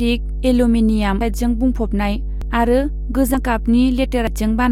ferric aluminium अक्साइडजों बुंफबनाय आरो गोजा गाबनि लेटेराइटजों